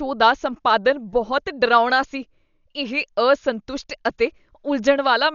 Show ਦਾ ਸੰਪਾਦਨ ਬਹੁਤ ਡਰਾਉਣਾ ਸੀ। ਇਹ ਅਸੰਤੁਸ਼ਟ ਅਤੇ ਉਲਝਣ ਵਾਲਾ